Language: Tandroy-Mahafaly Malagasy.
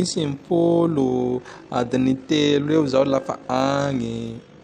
Misy im-polo, adiny telo eo zaho lafa agny.